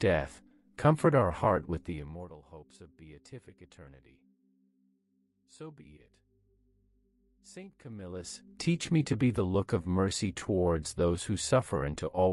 death, comfort our heart with the immortal hopes of beatific eternity. So be it. Saint Camillus, teach me to be the look of mercy towards those who suffer and to always